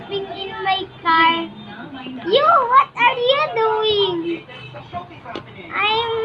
in my car. You, what are you doing?